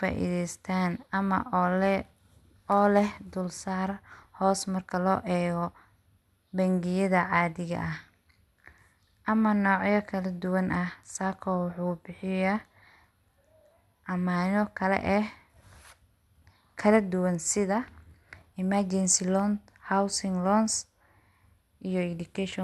faideystaan ama oo leh dulsaar hoos markii loo eego bangiyad caadiga ah ama noocyada kaladuwan ah, sacco wuxuu bixiyaa ama iyado kale ah, kaladuwan sida emergency loans, housing loans iyo education